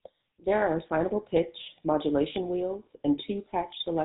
There are assignable pitch, modulation wheels, and two patch select